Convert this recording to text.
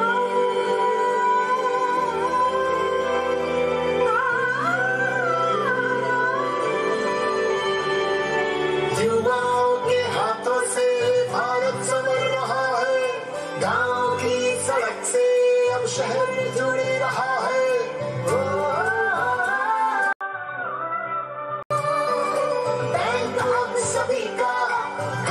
गांव की सड़क से अब शहर जुड़ रहा है बैंक अब सभी का